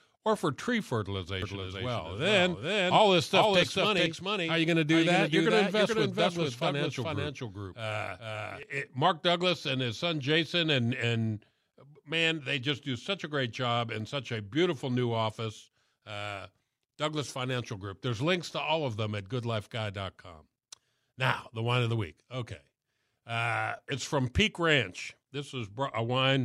or for tree fertilization as well. then all this stuff takes money. How are you going to do that? You're going to invest with Douglas Financial Group. Uh, it, Mark Douglas and his son Jason and and man, they just do such a great job and such a beautiful new office. Uh, Douglas Financial Group. There's links to all of them at goodlifeguy.com. Now, the wine of the week. Okay. Uh, it's from Peak Ranch. This is a wine